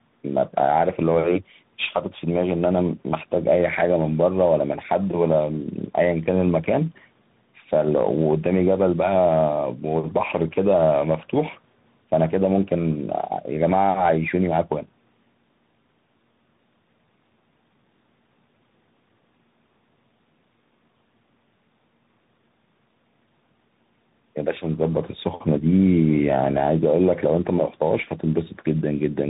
ما بقى عارف اللي هو إيه مش حاطط في دماغي إن أنا محتاج أي حاجة من بره ولا من حد ولا من أيا كان المكان فال... وقدامي جبل بقى والبحر كده مفتوح فانا كده ممكن يا جماعه عيشوني معاكم هنا يا باشا نظبط السخنه دي يعني عايز اقول لك لو انت ما رحتهاش هتنبسط جدا جدا